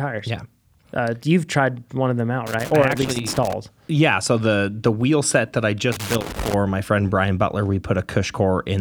tires. Yeah. Uh, you've tried one of them out, right? Or I at actually, least installed. Yeah. So the the wheel set that I just built for my friend Brian Butler, we put a Cushcore in